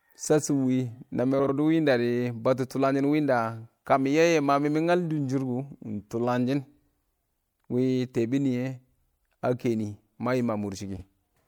shasshim ɪng wɪ namɛn roddɔ wɪ dɪ batɔ kɛ tulangshɪn wɪ ɪng da ka mɪ yɛ yɛ mɪ ngal dʊn shɪn kʊ, ɪng tʊlangshɪn wɪ tɛɛbɔn nɪyɛ a kɛnɪ ma yɪm ma a mʊr shɪ kɪ,